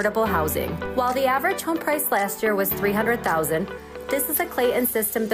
housing. While the average home price last year was 300,000, this is a Clayton system